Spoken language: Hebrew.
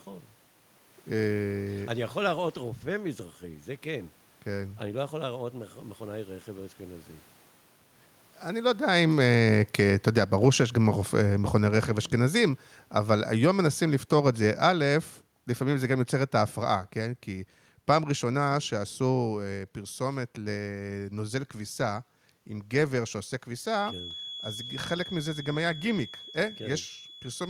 יכול. אה, אני יכול להראות רופא מזרחי, זה כן. כן. אני לא יכול להראות מכונאי רכב אשכנזי. אני לא יודע אם, אה, אתה יודע, ברור שיש גם אה, מכוני רכב אשכנזים, אבל היום מנסים לפתור את זה. א', לפעמים זה גם יוצר את ההפרעה, כן? כי פעם ראשונה שעשו פרסומת לנוזל כביסה עם גבר שעושה כביסה, כן. אז חלק מזה זה גם היה גימיק. אה, כן. יש פרסומת לכביסה